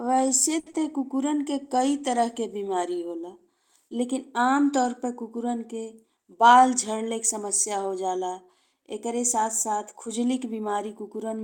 वैसे ते कुक्कुरन में कई तरह के बीमारी होला लेकिन आमतौर पे कुक्कुरन के बाल झड़ले के समस्या हो जाला। एकरे साथ-साथ खुजली के बीमारी कुक्कुरन